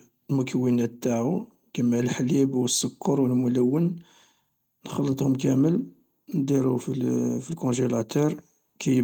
المكونات انتاعو كما لحليب و السكر و الملون نخلطهم كامل نديرو في الكونجيلاتور كي